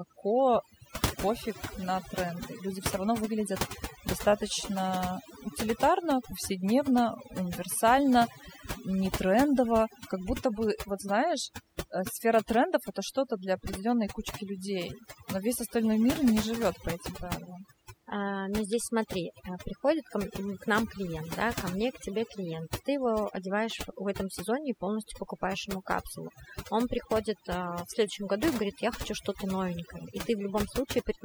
глубоко пофиг на тренды. Люди все равно выглядят достаточно утилитарно, повседневно, универсально, не трендово, как будто бы, вот знаешь, э, сфера трендов это что-то для определенной кучки людей. Но весь остальной мир не живет по этим правилам. А, но здесь смотри, а, приходит к нам клиент, да, ко мне, к тебе клиент. Ты его одеваешь в этом сезоне и полностью покупаешь ему капсулу. Он приходит а, в следующем году и говорит, я хочу что-то новенькое. И ты в любом случае